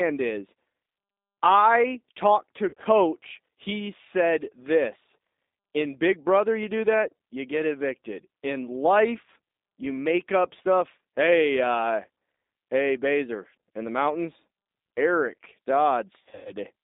hand is I talked to coach. He said this. In Big Brother, you do that, you get evicted. In life, you make up stuff. Hey, uh, hey, Baser, in the mountains, Eric Dodd said,